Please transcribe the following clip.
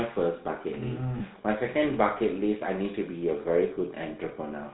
first bucket list my second bucket list I need to be a very good entrepreneur